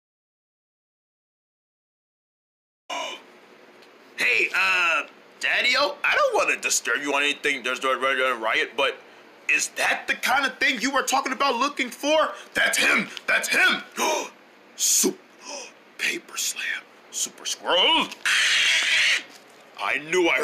Hey, uh, Daddy-o, I don't want to disturb you on anything. There's no riot, but is that the kind of thing you were talking about looking for? That's him! That's him! Super paper slam. Super squirrel. I knew I